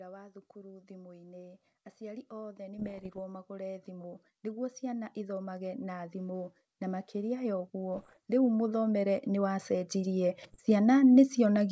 wa thukuru thimũ-inĩ. Aciari oothe nĩmerirũo magũre thimũ, nĩguo ciana ithomage na thimũ, na makĩria ya ũguo, rĩu mũthomere nĩwacenjirie. Ciana nicionagio